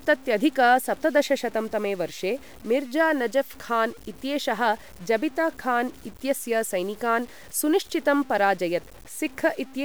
सप्तसप्तत्यधिक सप्तदशशतं तमे वर्षे मिर्जा नजफ् खान् इत्येषः जबिता खान् इत्यस्य सैनिकान् सुनिश्चितं पराजयत, सिक्ख्